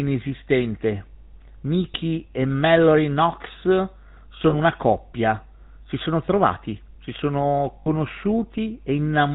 inesistente. Mickey e Mallory Knox sono una coppia, si sono trovati, si sono conosciuti e